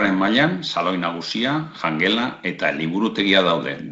mailan, saloi nagusia, jangela eta liburutegia daude,